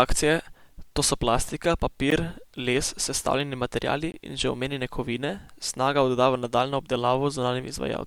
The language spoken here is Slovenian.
frakcije, to so plastika, papir, les, sestavljeni materiali in že omenjene kovine, Snaga odda v nadaljnjo obdelavo zunanjim izvajalcem.